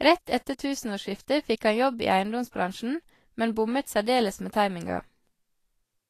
Rett etter tusenårsskiftet fikk han jobb i eiendomsbransjen - men bommet særdeles med timinga.